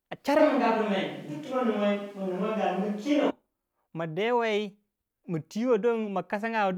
char min gapir mai duk tu maningoi ma ningoi gangu ma kino ma twi wei ma kasanga